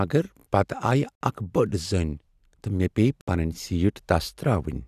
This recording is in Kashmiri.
مگر پتہٕ آیہ اکھ بٔڑ زٔنۍ تہٕ مےٚ پیٚیہ پنٕنۍ سیٖٹ تس ترٛاوٕنۍ۔